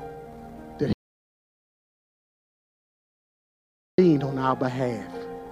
that he intervene on our behalf.